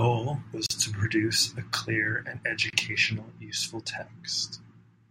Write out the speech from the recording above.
goal was to produce a clear and educationally useful text.